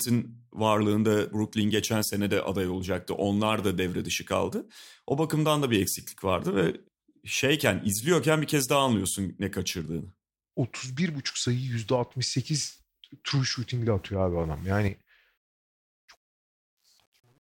Durant'in varlığında Brooklyn geçen sene de aday olacaktı. Onlar da devre dışı kaldı. O bakımdan da bir eksiklik vardı ve şeyken izliyorken bir kez daha anlıyorsun ne kaçırdığını. 31.5 sayı %68 true shooting ile atıyor abi adam. Yani çok saçmalık